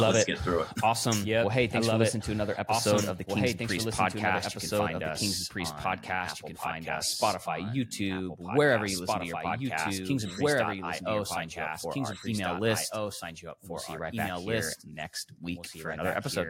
let's get through it. Yep, I love it. Awesome. Well, hey, thanks for listening to another episode of the Kings and Priests podcast. You can find us on Apple Podcasts, Spotify, YouTube, wherever you listen to your podcast. Kingsandpriests.io signs you up for our email list. And we'll see you right back here